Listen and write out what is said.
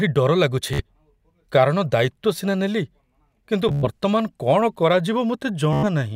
ଡର ଲାଗୁଛି, କାରଣ ଦାୟିତ୍ୱ ସିନା ନେଲି, କିନ୍ତୁ ବର୍ତ୍ତମାନ କ'ଣ କରାଯିବ ମୋତେ ଜଣାନାହିଁ।